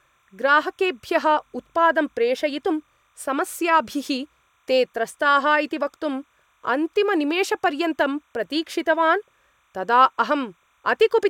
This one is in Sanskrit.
ग्राहकेभ्यः उत्पादं प्रेषयितुं समस्याभिः ते त्रस्ताः इति वक्तुं अन्तिमनिमेषपर्यन्तं प्रतीक्षितवान् तदा अहं अतिकुपितः